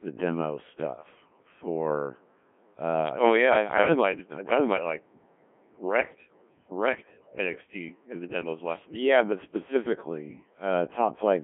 the demo stuff for. Uh, oh yeah, I, Dynamite! I, Dynamite like wrecked wrecked NXT in the demos last week. Yeah, but specifically, uh, Top Flight